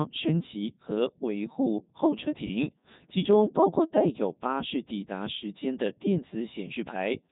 升级和维护候车亭，其中包括带有巴士抵达时间的电子显示牌。